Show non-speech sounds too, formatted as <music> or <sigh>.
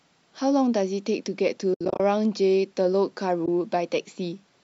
How Long Does IT Take to get to Lorong J Telok Kurau By Taxi <noise>